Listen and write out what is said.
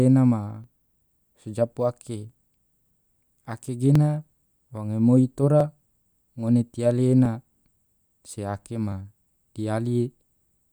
ena ma sojapu ake, ake gena wange moi tora ngone tiyali ena se ake ma diali